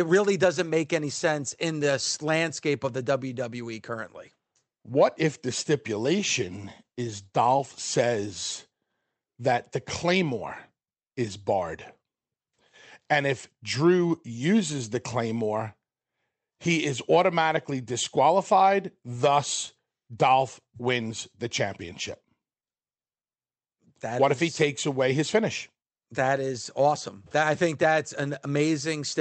really doesn't make any sense in this landscape of the WWE currently. What if the stipulation is Dolph says that the Claymore is barred? And if Drew uses the Claymore, he is automatically disqualified. Thus, Dolph wins the championship. That what is, if he takes away his finish? That is awesome. That, I think that's an amazing